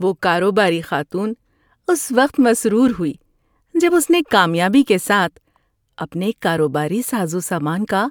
وہ کاروباری خاتون اس وقت مسرور ہوئی جب اس نے کامیابی کے ساتھ اپنے کاروباری ساز و سامان کا